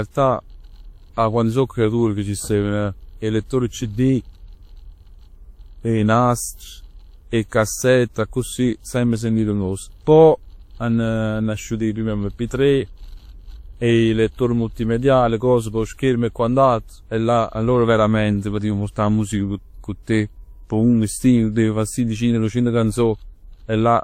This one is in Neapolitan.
realtà 'a quann so creatur che c' steven 'e lettor CD, 'e nastr, 'e cassett accussì, semp sentit cos. Pò 'hann asciut 'e prim MP3 e 'e lettor multimedial cos cu 'o scherm e quant'altro e là allor verament putiv purtà 'a music cu te pò munn. Là dint c' steven cient, duecient canzon e là